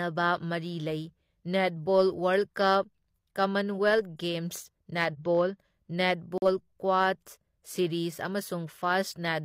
ꯇꯥꯟꯅꯕ ꯃꯔꯤ ꯂꯩ, netball world cup, commonwealth games netball, netball quad series ꯑꯃꯁꯨꯡ ꯐꯥꯁꯠ